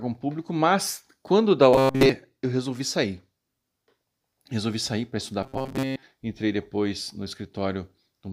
órgão público, mas quando da OAB eu resolvi sair resolvi sair para estudar para a OAB, entrei depois no escritório,